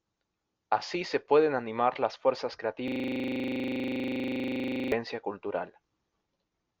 Así se pueden animar las fuerzas creativas herencia cultural.